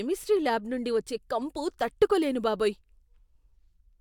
Chemistry lab నుండి వచ్చే కంపు తట్టుకోలేను బాబోయ్!